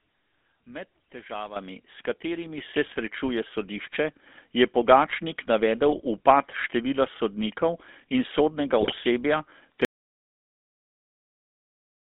Med težavami, s katerimi se srečuje sodišče, je Pogačnik navedel upad števila sodnikov in sodnega osebja, bolniški